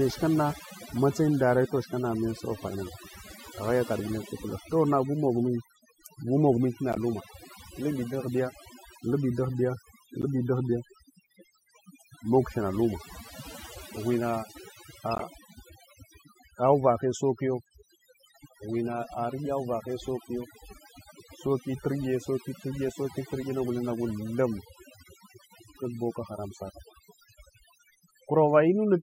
kuƌakane neche kanana matsayiya directochi kana un-ministry of finance ahayakaƌkana gufuluk toh’ nagumokmi thunna luma lub ƌahƌiya lub ƌanhɗiya lubidah dyimok thunna, luma ghuina harawon thunna uvahe sokiyo, ghuina unɗya uvahe, soke turye soke turye soke turye nagu thum ak bokoharam sata kurava taimakitai